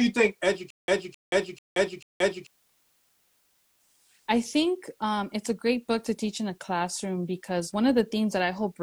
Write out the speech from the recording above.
you think educators I think um, it's a great book to teach in a classroom because one of the themes that I hope